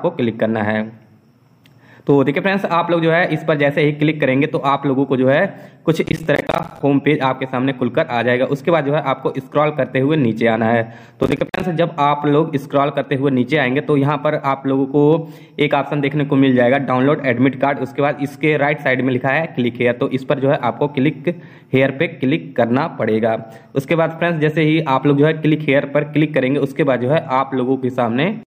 click करना है तो देखिए फ्रेंड्स आप लोग जो है इस पर जैसे ही क्लिक करेंगे तो आप लोगों को जो है कुछ इस तरह का होम पेज आपके सामने खुलकर आ जाएगा उसके बाद जो है आपको स्क्रॉल करते हुए नीचे आना है तो देखिए फ्रेंड्स जब आप लोग स्क्रॉल करते हुए नीचे आएंगे तो यहाँ पर आप लोगों को एक ऑप्शन देखने को मिल जाएगा डाउनलोड एडमिट कार्ड उसके बाद इसके राइट साइड में लिखा है क्लिक हेयर तो इस पर जो है आपको क्लिक हेयर पर क्लिक करना पड़ेगा उसके बाद फ्रेंड्स जैसे ही आप लोग जो है क्लिक हेयर पर क्लिक करेंगे उसके बाद जो है आप लोगों के सामने